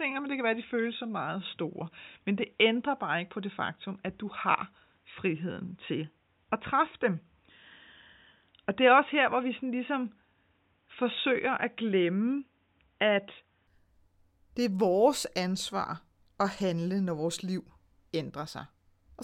men det kan være, at de føles så meget store. Men det ændrer bare ikke på det faktum, at du har friheden til at træffe dem. Og det er også her, hvor vi sådan ligesom forsøger at glemme, at det er vores ansvar at handle, når vores liv ændrer sig. Og